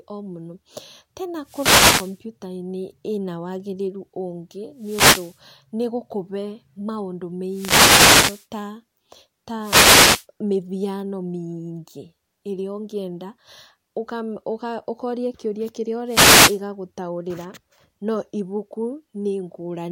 o mũno. Tena kũrora kompiuta-inĩ ĩna wagĩrĩru ũngĩ, nĩ ũndũ nĩ ĩgũkũbe maũndũ maingĩ mũno ta ta, mĩhiano mĩingĩ, ĩrĩa ũngĩenda. Ũkoria kĩũria kĩrĩa ũrenda, ĩgagũtaũrĩra, no ibuku nĩ ngũrani